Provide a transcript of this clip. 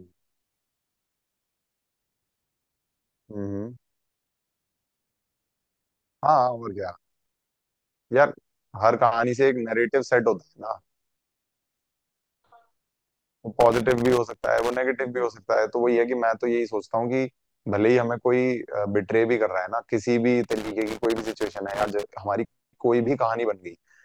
हम्म, हाँ और क्या यार हर कहानी से एक नैरेटिव सेट होता है ना वो पॉजिटिव भी हो सकता है वो नेगेटिव भी हो सकता है तो वही है कि मैं तो यही सोचता हूँ कि भले ही हमें कोई बिट्रे भी कर रहा है ना किसी भी तरीके की कोई भी सिचुएशन है या जो हमारी कोई भी कहानी बन गई